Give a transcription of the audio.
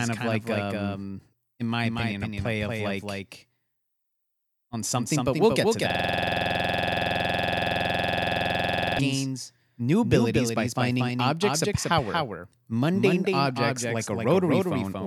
kind of like um in my opinion a play of like on something, but we'll get to that gains new abilities by finding objects of power mundane objects like a rotary phone or